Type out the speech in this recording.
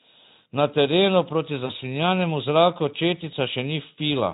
Na terenu proti zasvinjanemu zraku četica še ni vpila.